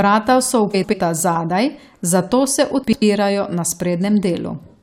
Vrata so vpeta zadaj, zato se odpirajo na sprednjem delu.